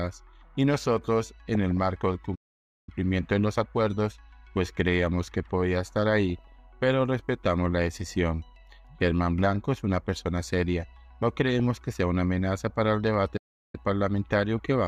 paz y nosotros en el marco del cumplimiento de los acuerdos pues creíamos que podía estar ahí, pero respetamos la decisión. Germán Blanco es una persona seria, no creemos que sea una amenaza para el debate parlamentario que